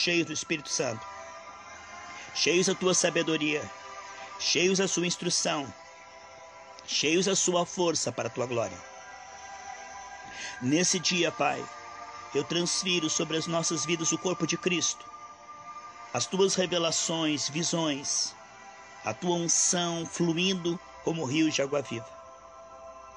cheios do Espírito Santo, cheios da tua sabedoria cheios a sua instrução, cheios a sua força para a tua glória. Nesse dia, Pai, eu transfiro sobre as nossas vidas o corpo de Cristo, as tuas revelações, visões, a tua unção fluindo como rio de água viva.